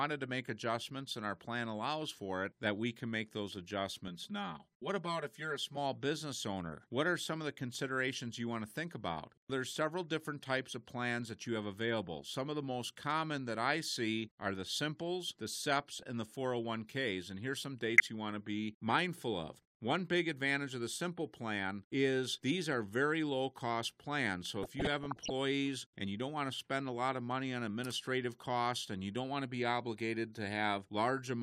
wanted to make adjustments and our plan allows for it, that we can make those adjustments now. What about if you're a small business owner? What are some of the considerations you want to think about? There's several different types of plans that you have available. Some of the most common that I see are the simples, the SEPs, and the 401ks. And here's some dates you want to be mindful of. One big advantage of the simple plan is these are very low cost plans. So if you have employees and you don't want to spend a lot of money on administrative costs and you don't want to be obligated to have large